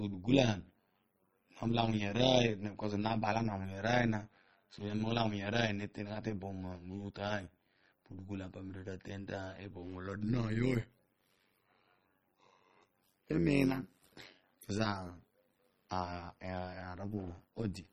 obho awuny arooy, so udulaan oblo awuny arooy bkos odi nabal gha ni na wuny arooy na wuny arooy na, so ana uloghom naten gha teboom bho motaany, udugulaan po amem odi taten teboom olo odi noony ooy imiinan kezo aer pobho odi,